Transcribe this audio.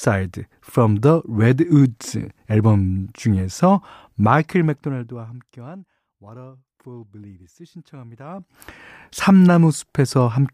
Outside from the Redwoods 앨범 중에서 마이클 맥도날드와 함께한 What a Fool Believes 신청합니다. 삼나무 숲에서